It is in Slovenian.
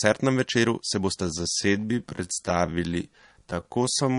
koncertnem večeru se bosta zasedbi predstavili tako